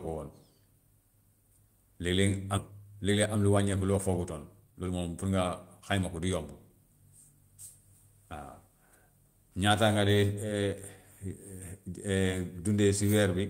ko woon, léeg-léeg am léeg-léeg am lu wàññeeku loo foogutoon, loolu moom pour nga xayma ko du yomb. Waaw, ñaata nga dee dundee si weer bi